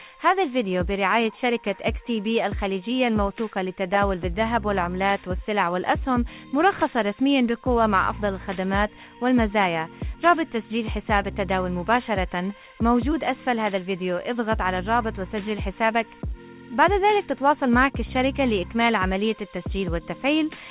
هذا الفيديو برعاية شركة اكس تي بي الخليجية الموثوقة للتداول بالذهب والعملات والسلع والأسهم مرخصة رسميا بقوة مع أفضل الخدمات والمزايا رابط تسجيل حساب التداول مباشرة موجود أسفل هذا الفيديو اضغط على الرابط وسجل حسابك بعد ذلك تتواصل معك الشركة لإكمال عملية التسجيل والتفعيل